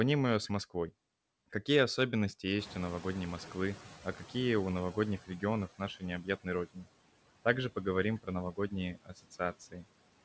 ее с Москвой. Какие особенности есть у новогодней Москвы, а какие у новогодних регионов нашей необъятной родины. Также поговорим про новогодние ассоциации.